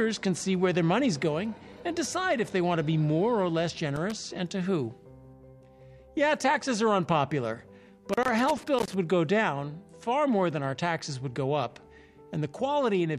can see where their money's going and decide if they want to be more or less generous and to who. Yeah, taxes are unpopular, but our health bills would go down far more than our taxes would go up, and the quality and